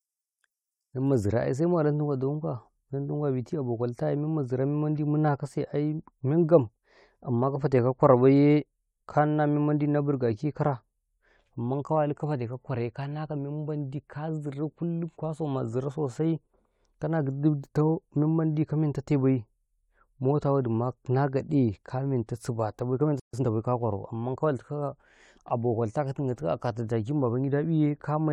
Men ma zirau, ai sai mu walan tumku a dogon-kuka, mu walantumuku abi tiye mufatan timumu abo kwalta yee, men ma zirau muna kase ai men gam, amman ka fa teko ka kwara bay yee, ka n ina menmandi na bir ga ke kara, ammamn ka walu kau, ka na ka menmandi ka zirau, kul kwa somaa zirau sosai, kana kaditut tau mendi ka men ta tebay, mota wadi ma na gaɗe ka men tasu ba bay, kamen ta tu sun ta bay, ka kwarau, amman ka waltu ka ka be kwarau, walta kau a kata jaki ma baban-gida ƃi yee, kamayeto